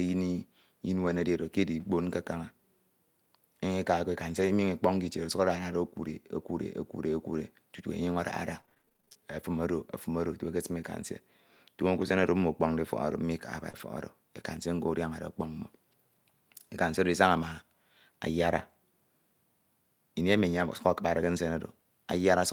iyin inuen edi oro edo ikponke kaña inyuñ ika ko, eka nsie oro iminyiuñ ikpọnke itie oro ọsuk adada do okude okud e ekud e ekud e tutu enye ọnyuñ adahada efin oduk efan ekesan eka nsie ioño usen oro mmo ọkpọñde efọk oro, mmo ikaha aba efọk oro, eka nsie nko adiañade ọkpọñ mmo, eka nsie oro edisaña ma ayena ini oro enye ọsuk akibade ke nsen oro ayara ọsuk